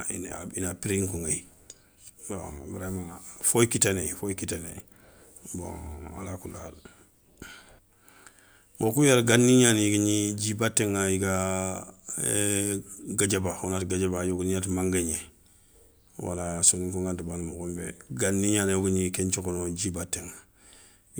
ina pri nkoŋéyi yo vraiment foyi kiténéy foyi kiténéy, bon alakoulihale, wo kou yéré gani gnani i gagni dji batéŋa i ga guédiéba wonati guédiéba, yogoni nati mangagné wala soninko nganta bana mokho nbé gani gnani wogagni ken thiokhono dji baté ŋa